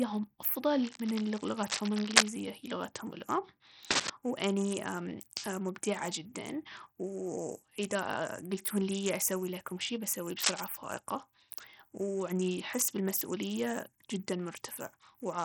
هم أفضل من اللي لغتهم الإنجليزية هي لغتهم الأم. وأني أمم أ- مبدعة جداً. وإذا قلتون ليي أسوي لكم شي بسويه بسرعة فائقة. وعندي حس بالمسؤولية جداً مرتفع